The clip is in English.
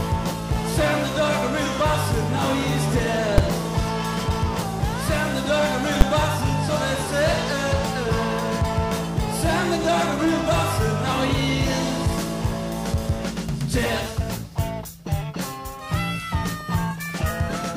death.